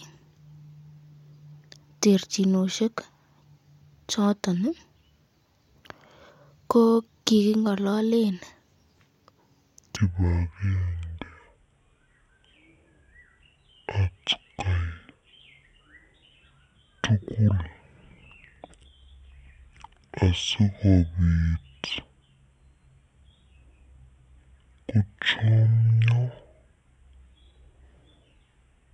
terchinosyek choton ko kikingalalen kibakenge atkai tukul asikobit kochamnyo